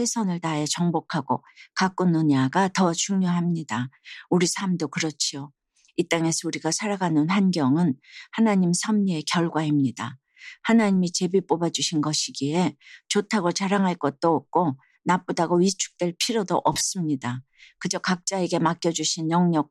최선을 다해 정복하고 가꾸느냐가 더 중요합니다. 우리 삶도 그렇지요. 이 땅에서 우리가 살아가는 환경은 하나님 섭리의 결과입니다. 하나님이 제비 뽑아주신 것이기에 좋다고 자랑할 것도 없고 나쁘다고 위축될 필요도 없습니다. 그저 각자에게 맡겨주신 영역과